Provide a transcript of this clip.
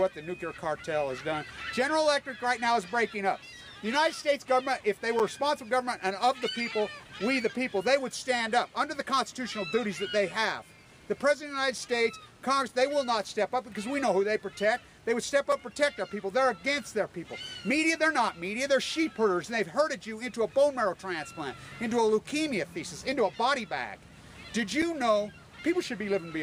what the nuclear cartel has done. General Electric right now is breaking up. The United States government, if they were responsible government and of the people, we the people, they would stand up under the constitutional duties that they have. The President of the United States, Congress, they will not step up because we know who they protect. They would step up, protect our people. They're against their people. Media, they're not media. They're sheep herders, and they've herded you into a bone marrow transplant, into a leukemia thesis, into a body bag. Did you know people should be living to be